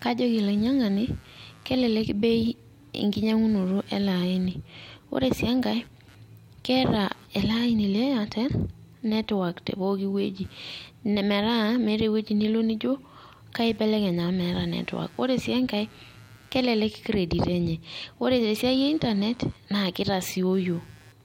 Kajoki ilainyang'ani, kelelek bei enkinyang'unoto ele aini. Ore si enkae, keeta ele aini le airtel netwak tepooki wueji. Nemetaa meeta ewueji nilo nijo, kaibelekeny amu meeta netwak. Ore si enkae,